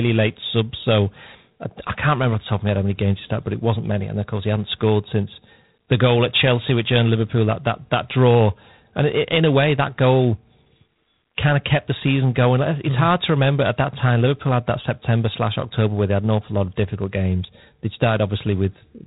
late subs. So I, I can't remember off the top of my head how many games he started, but it wasn't many. And of course, he hadn't scored since the goal at Chelsea, which earned Liverpool that that that draw. And it, in a way, that goal kind of kept the season going. It's mm-hmm. hard to remember at that time. Liverpool had that September slash October where they had an awful lot of difficult games. They started obviously with